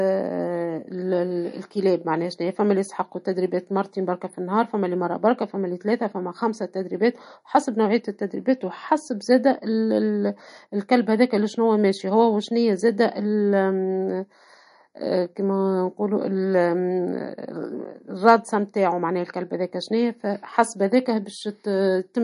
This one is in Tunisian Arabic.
الكلاب ، معناتها ثما لي يسحقوا تدريبات مرتين بركا في النهار، ثما لي مرة بركا ، ثما لي ثلاثة ، لي خمس تدريبات حسب نوعية التدريبات وحسب زادة الكلب هداك لشنوا ماشي ، هو وشنيا زادة كما نقولوا، الرادسا نتاعو ، حسب هذاكا يتم